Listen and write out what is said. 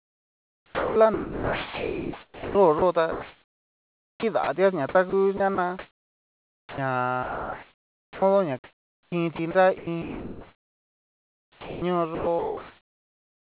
Ta ngu lia nrua xi tinroyo ta, kidatia ña ta ngu ña na ña modo ña tinti nra iin, tikiñoyó